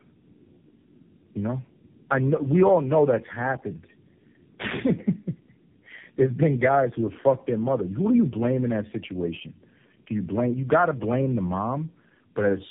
You know? I know we all know that's happened. There's been guys who have fucked their mother. Who do you blame in that situation? Do you blame? You gotta blame the mom, but at a